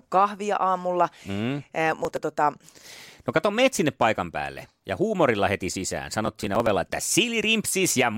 kahvia aamulla, mm. äh, mutta tota... No kato, meet sinne paikan päälle ja huumorilla heti sisään. Sanot siinä ovella, että silirimpsis ja